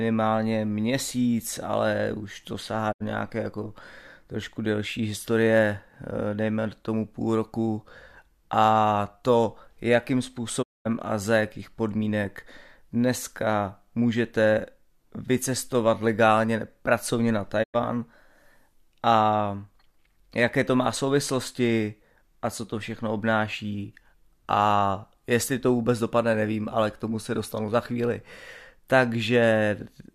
minimálně měsíc, ale už to sahá nějaké jako trošku delší historie, eh, dejme tomu půl roku a to, jakým způsobem a za jakých podmínek dneska můžete vycestovat legálně pracovně na Tajván a jaké to má souvislosti a co to všechno obnáší a jestli to vůbec dopadne, nevím, ale k tomu se dostanu za chvíli. Takže